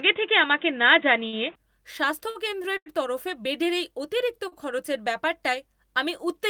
আগে থেকে আমাকে না জানিয়ে স্বাস্থ্যকেন্দ্রের তরফে বেডের এই অতিরিক্ত খরচের ব্যাপারটায় আমি